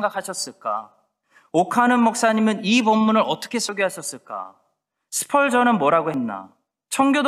생각하셨을까? 오카는 목사님은 이 본문을 어떻게 설교하셨을까? 스펄저는 뭐라고 했나? 청교도